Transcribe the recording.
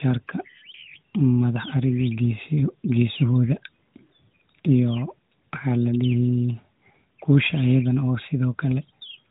sharka madaxa ariga iyo gesahoda iyo kushaa ayadana ooo sidokale